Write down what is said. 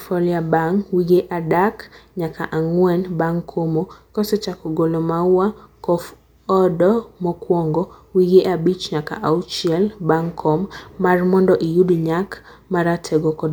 foliar bang wige adak nyaka angwen bang komo, kosechako golo maua kof opdo mokwongo.(wige abich nyaka auhiel bang kom) mar mondo iyud nyak maratego kod